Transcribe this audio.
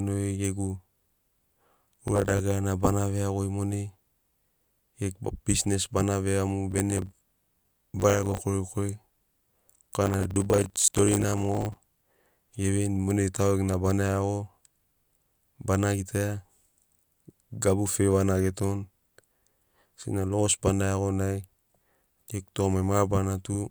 ḡenoḡoi ḡegu ura dagarana bana veiaḡoi monai ḡegu bisines bana veia mu bene barego korikori korana dubai tu storina moḡo ḡeveini monai tauḡeguna bana iaḡo bana ḡitaia gabu feivana ḡetoni, sena logosi bana iaḡo nai ḡegu tuḡamaḡi mabarana tu